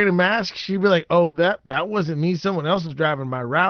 a mask, she'd be like, "Oh, that that wasn't me. Someone else was driving my route.